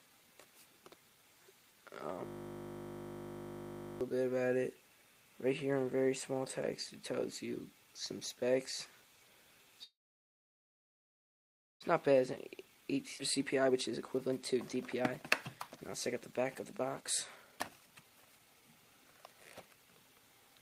Um, bit about it. Right here in very small text, it tells you some specs. It's not bad. It's CPI, which is equivalent to DPI. Now let's check out the back of the box.